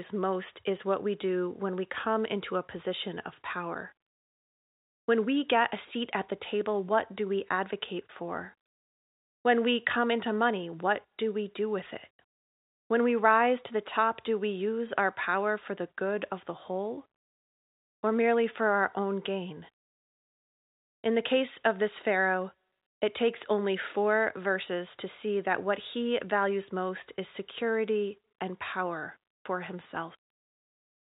most is what we do when we come into a position of power. When we get a seat at the table, what do we advocate for? When we come into money, what do we do with it? When we rise to the top, do we use our power for the good of the whole or merely for our own gain? In the case of this Pharaoh, it takes only four verses to see that what he values most is security and power for himself.